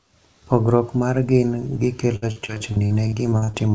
Pogruok mar gin gi kelo chochni ne gima